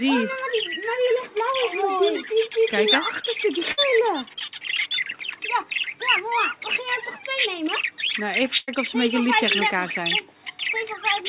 die. Oh, maar, die, maar die is oh, mooi. Die, die, die, Kijk die achterste, die gele. Ja, ja, hoor. Mag jij er toch twee nemen? Nou, even kijken of ze een beetje lief tegen elkaar zijn. 2,35.